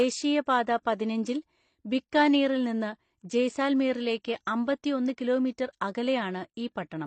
ദേശീയ പാത പതിനഞ്ചിൽ ബിക്കാനീറിൽ നിന്ന് ജയ്‌സാൽമീറിലേക്ക് അമ്പത്തിഒന്ന് കിലോമീറ്റർ അകലെയാണ് ഈ പട്ടണം.